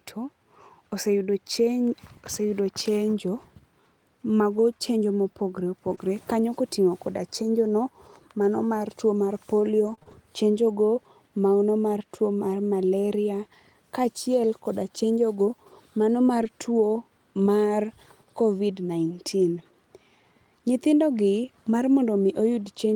duto oseyudo chenjo, oseyudo chenjo. Mago chenjo ma opogore opogore kanyo koting'o chenjo no mano mar tuo mar polio, chenjo no manomar tuo mar malaria kachiel kod chenjo mano mar tuo mar Covid 19. Nyithido gi mar mondo oyud chenjo